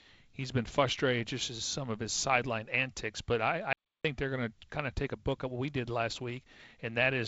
he's been frustrated just as some of his sideline antics. But I, think they're going to kind of take a book of what we did last week, and that is